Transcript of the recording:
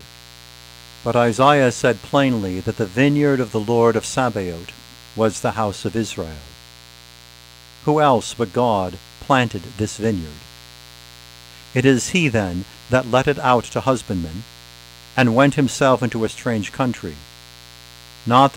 But Isaiah said plainly that the vineyard of the Lord of Sabaoth was the house of Israel. Who else but God planted this vineyard? It is he, then, that let it out to husbandmen, and went himself into a strange country. Not